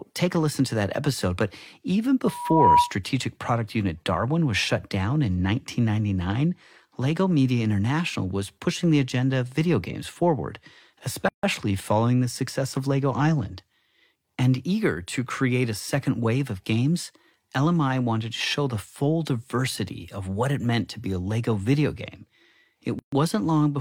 take a listen to that episode. But even before Strategic Product Unit Darwin was shut down in 1999, LEGO Media International was pushing the agenda of video games forward especially following the success of LEGO Island. And eager to create a second wave of games, LMI wanted to show the full diversity of what it meant to be a LEGO video game. It wasn't long